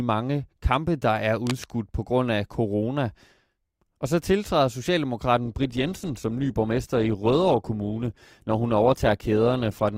mange kampe, der er udskudt på grund af corona. Og så tiltræder Socialdemokraten Britt Jensen som ny borgmester i Rødovre Kommune, når hun overtager kæderne fra den